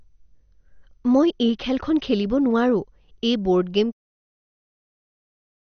মই এই খেলখন খেলিব নোৱাৰোঁ। এই ব'ৰ্ড গে'ম খেলা শেষৰজন মানুহ এতিয়া